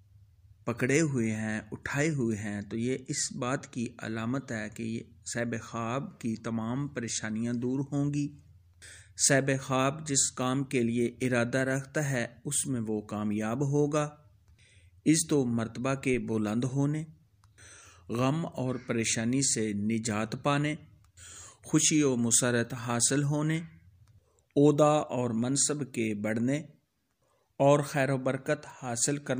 पकड़े हुए हैं उठाए हुए हैं तो ये इस बात की अलामत है कि ये सैब ख्वाब की तमाम परेशानियां दूर होंगी सैब ख्वाब जिस काम के लिए इरादा रखता है उसमें वो कामयाब होगा इस तो मरतबा के बुलंद होने गम और परेशानी से निजात पाने खुशी व मसरत हासिल होने उदा और मनसब के बढ़ने और खैर बरकत हासिल